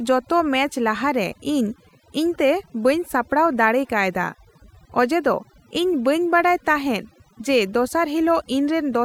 ᱡᱚᱛᱚ ᱢᱮᱪ ᱞᱟᱦᱟᱨᱮ ᱤᱧ ᱤᱧᱛᱮ ᱵᱟᱹᱧ ᱥᱟᱯᱲᱟᱣ ᱫᱟᱲᱮᱠᱟᱭᱫᱟ ᱚᱡᱮᱫᱚ ᱤᱧ ᱵᱟᱹᱧ ᱵᱟᱰᱟᱭ ᱛᱟᱦᱮᱱ ᱡᱮ ᱫᱚᱥᱟᱨ ᱦᱤᱞᱚᱜ ᱤᱧᱨᱮᱱ